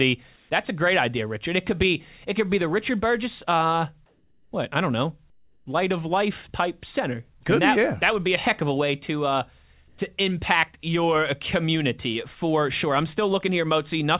That's a great idea, Richard. It could be it could be the Richard Burgess, uh, what I don't know, light of life type center. Could that, yeah. That would be a heck of a way to. Uh, to impact your community for sure. I'm still looking here, Mozi. Nothing.